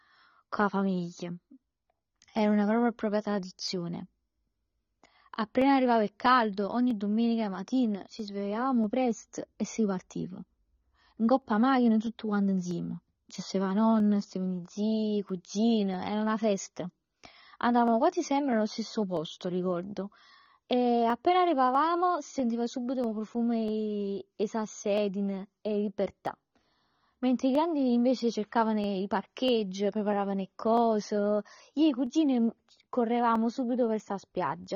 cu 'a famiglia. Era una vera e propria tradizione. Appena arrivava il caldo 'a domenica matina ci svegliavamo presto e si partiv. Ngopp 'a machina tutt quant insiem. C' stev 'a nonna, steven 'e zii, 'e cugin. Era 'na festa. Andavamo quasi semp allo stesso posto mi ricordo e appena arrivavamo si sentiv subito nu profum 'e 'e salsedine e libertà. Mentre 'e grandi invece cercavano 'e parchegg, preparavan 'e cos. Ij e 'e cugin meje correvamo subito verso 'a spiaggia.